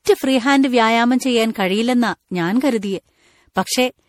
free hand വ്യായാമം ചെയ്യാൻ കഴിയില്ലെന്നാ ഞാൻ കരുതിയേ, പക്ഷേ